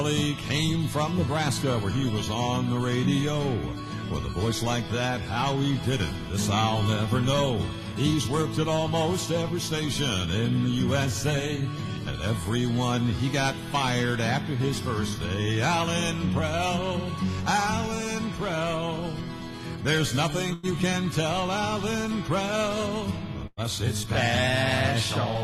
he came from Nebraska where he was on the radio. With a voice like that, how he did it, this I'll never know. He's worked at almost every station in the USA. And everyone he got fired after his first day. Allan Prell, Allan Prell. There's nothing you can tell Allan Prell unless it's special.